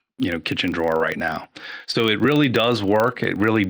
you know kitchen drawer right now so it really does work it really